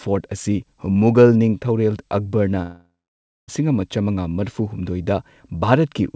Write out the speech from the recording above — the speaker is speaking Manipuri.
ꯐꯣꯔꯠ ꯑꯁꯤ ꯃꯨꯒꯜ ꯅꯤꯡꯊꯧꯔꯦꯜ ꯑꯛꯕꯔꯅ ꯂꯤꯁꯤꯡ ꯑꯃ ꯆꯝꯉꯥ ꯃꯔꯐꯨ ꯍꯨꯝꯗꯣꯏꯗ ꯚꯥꯔꯠꯀꯤ